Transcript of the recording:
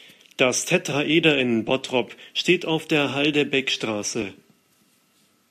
Das Tetraeder in Bottrop steht auf der Halde Beckstraße.